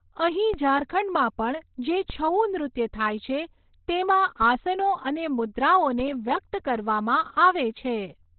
અહીં ઝારખંડમાં પણ જે છઉ નૃત્ય થાય છે, તેમાં આસનો અને મુદ્રાઓને વ્યક્ત કરવામાં આવે છે.